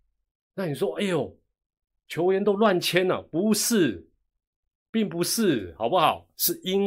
那你说，哎呦，球员都乱签了？不是，并不是，好不好？是因